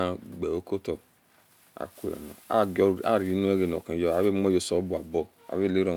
anage okuta akura aru ugenihiyo avamuge use bua boa elaramoyi